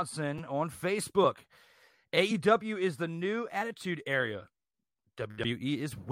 Johnson on Facebook. AEW is the new attitude era. WWE is